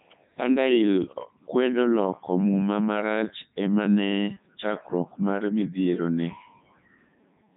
Underhill kwedo loko muma marach ema ne chakruok mar midhiero ne.